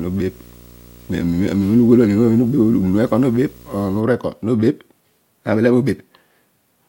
nobebh. arunu o eko nobebh. onuur eko punobebh ana uhele mobebh